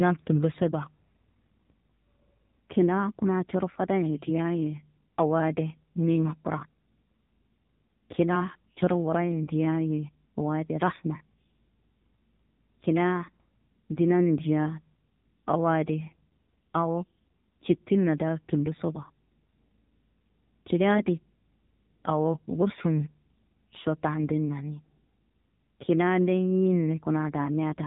dinan tulloso baa. Kilia kuna coro fadayen diyaye awo adi nima kura, kilia coro nguroyen diyaye awo adi rahma, kilia dinan diya awo adi awo cittinna daa tulloso baa, kilia di awo gursunso tandinna ni, kilia leyin ni kuna damia daa